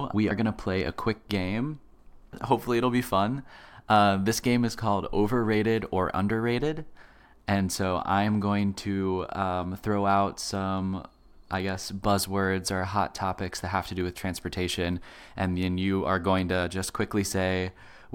we are going to play a quick game. Hopefully, it'll be fun. Uh, this game is called Overrated or Underrated. And so I'm going to um, throw out some, I guess, buzzwords or hot topics that have to do with transportation. And then you are going to just quickly say